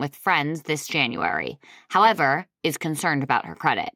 with friends this January. However, is concerned about her credit.